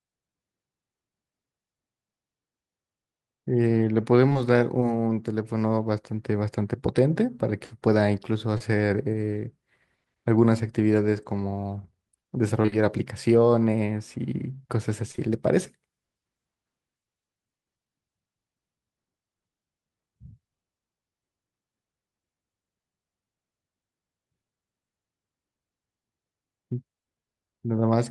Eh, le podemos dar un teléfono bastante, bastante potente para que pueda incluso hacer eh, algunas actividades como desarrollar aplicaciones y cosas así. ¿Le parece? Nada más